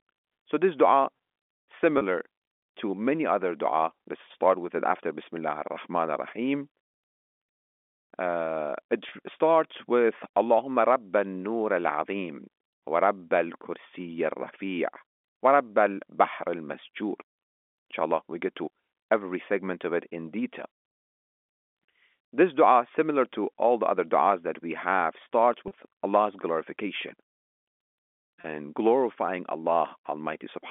So this dua, similar to many other dua, let's start with it after Bismillah ar-Rahman ar-Rahim it starts with اللهم رب النور العظيم ورب الكرسي الرفيع ورب البحر المسجور. Inshallah, we get to every segment of it in detail. This dua, similar to all the other duas that we have, starts with Allah's glorification and glorifying Allah Almighty Subhanahu